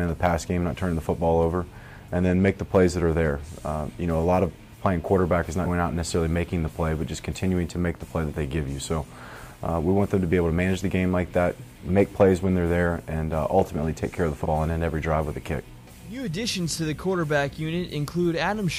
and the pass game, not turning the football over and then make the plays that are there. Uh, you know, a lot of playing quarterback is not going out and necessarily making the play, but just continuing to make the play that they give you. So uh, we want them to be able to manage the game like that, make plays when they're there, and uh, ultimately take care of the football and end every drive with a kick. New additions to the quarterback unit include Adam